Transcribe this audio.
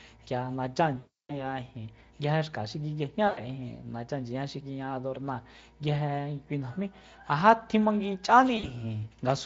k'ia nachanchiñaya ijin nguije xka xi kik'ejñare ijin nachanchi'e xi kiña'a adornáa nguije kui najmi ja jatjimanguich'ani ijin